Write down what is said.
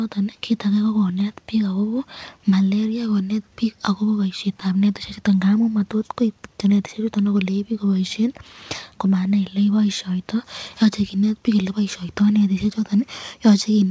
choton kit age ko konet bik akobo malaria, konet bik akobo boshet ab netishek chutok ngamun motot kiib kityok netishek chutok ak kolenji bik koboishen komanai ole kiboishoito. Yoche kinet bik ole kiboishoito netishek chutok, yoche